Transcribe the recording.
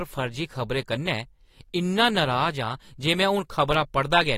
फर्जी खबरें कन्नै इन्ना नराज आं जे में हून खबरां पढ़दा गै